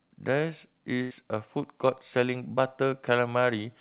there's is a food court selling Butter Calamari